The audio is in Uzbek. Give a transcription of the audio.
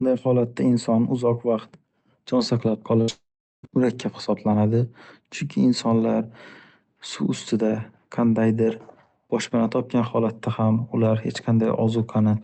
Bunday holatda inson uzoq vaqt jon saqlab qolishi murakkab hisoblanadi. Chunki insonlar suv ustida qandaydir boshpana topgan holatda ham ular hech qanday ozuqani